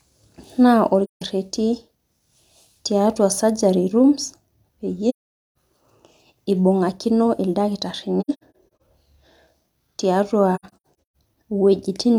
na olkereti tiatua surgery rooms peyie eubungakini ildakitarini, tiatua iwuejitin